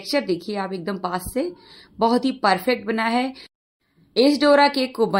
texture देखिए आप एकदम पास से बहुत ही परफेक्ट बना है इस डोरा केक को